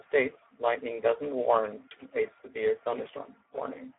States, lightning doesn't warrant a severe thunderstorm warning.